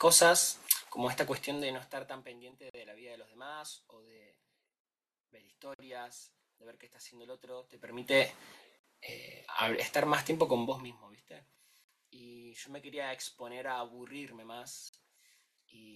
cosas, como esta cuestión de no estar tan pendiente de la vida de los demás o de ver historias, de ver qué está haciendo el otro, te permite eh, estar más tiempo con vos mismo, ¿viste? Y yo me quería exponer a aburrirme más